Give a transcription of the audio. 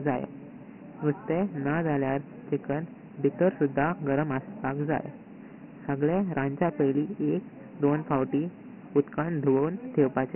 जाई। नुस्ते नाज़ल्यर चिकन भीतर सुद्धा गरम असपक जाई। सगळे रांचा पैली एक दोन फावती उदकां धुवून ठेवपाचे।